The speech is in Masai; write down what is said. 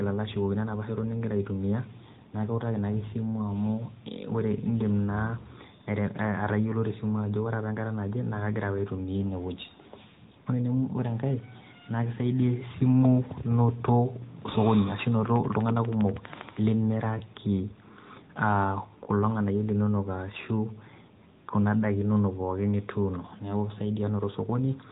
alo ashukokino enapa shoto nigira aitumia naa ekiutaki naa ake esimu amu ore indim naa atayiolo te simu ajo ore apa enkata naje naa kagira apa aitumia enewueji ore enkae naa ekisaidia esimu noyo sokoni ashu noto iltunganak kumok limiraki ah kulo nganayio linonok ashu kuna ndaiki inonok pooki nituuno neaku kisaidia noto osokoni